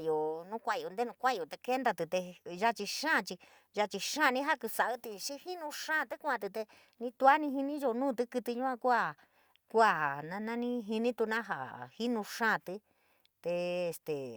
kua'ayoo nu kuayo ntenu kuayo te kentatí tee yachi xaa jaa chii yachii xaani jakusau'utí xii jinuu xaatí kuatí tee ni tua nii jiniyo nutí, kítí yua kua kua kua na nani jinituna jaa jinu xaatí te este